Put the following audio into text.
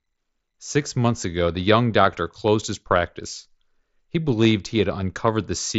Six months ago, the young doctor closed his practice. He believed he had uncovered the